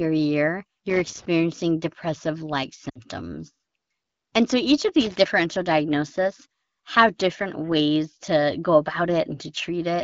your year, you're experiencing depressive like symptoms. And so each of these differential diagnoses have different ways to go about it and to treat it.